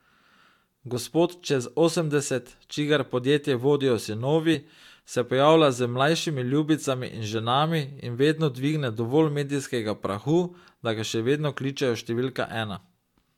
Gospod čez osemdeset, čigar podjetja vodijo sinovi, se pojavlja z mlajšimi ljubicami in ženami in vedno dvigne dovolj medijskega prahu, da ga še vedno kličejo številka ena.